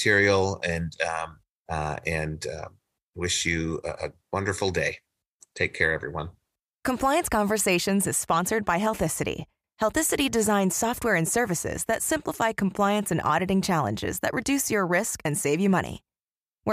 material. And um, uh, and uh, wish you a, a wonderful day. Take care, everyone. Compliance Conversations is sponsored by Healthicity. Healthicity designs software and services that simplify compliance and auditing challenges that reduce your risk and save you money. Where